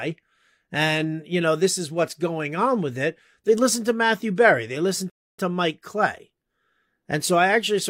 and you know this is what's going on with it. They listen to Matthew Berry. They listen to Mike Clay. And so I actually, so